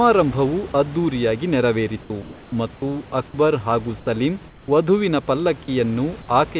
ಸಮಾರಂಭವು ಅದ್ದೂರಿಯಾಗಿ ನೆರವೇರಿತು, ಮತ್ತು ಅಕ್ಬರ್ ಹಾಗೂ ಸಲೀಂ, ವಧುವಿನ ಪಲ್ಲಕ್ಕಿಯನ್ನು ಆಕೆಯ